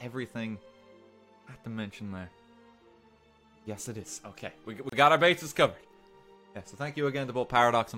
everything the mention there. Yes, it is. Okay, we, we got our bases covered. Yeah, so thank you again to both Paradox and